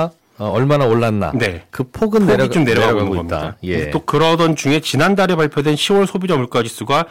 어, 얼마나 올랐나. 네. 그 폭은 내려가, 좀 내려가고, 내려가고 있는 겁니다. 예. 또 그러던 중에 지난달에 발표된 10월 소비자 물가 지수가